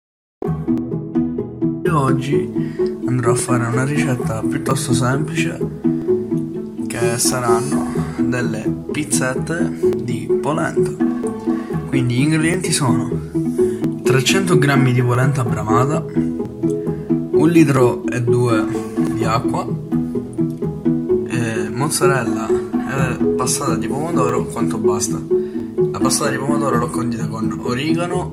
oggi andrò a fare una ricetta piuttosto semplice che saranno delle pizzette di polenta. Quindi gli ingredienti sono 300 g di polenta bramata, 1 litro e 2 di acqua, e mozzarella e passata di pomodoro quanto basta. La passata di pomodoro l'ho condita con origano,